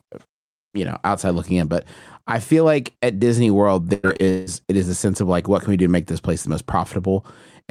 you know outside looking in but i feel like at disney world there is it is a sense of like what can we do to make this place the most profitable